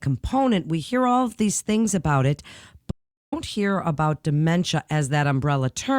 component. We hear all of these things about it, but don't hear about dementia as that umbrella